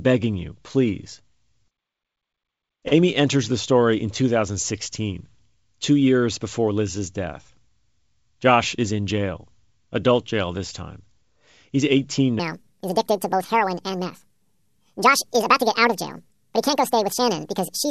begging you, please. Amy enters the story in 2016, two years before Liz's death. Josh is in jail, adult jail this time. He's 18 now, is addicted to both heroin and meth. Josh is about to get out of jail, but he can't go stay with Shannon because she's